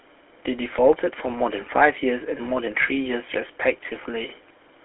they defaulted for more than five years and more than three years respectively